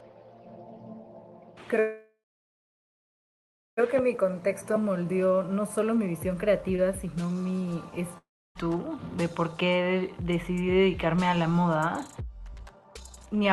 Creo que mi contexto moldeó no solo mi visión creativa, sino mi espíritu de por qué decidí dedicarme a la moda. Mi